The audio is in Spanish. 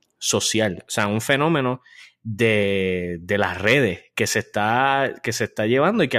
social, o sea, un fenómeno de, las redes que se, está, que se está llevando y que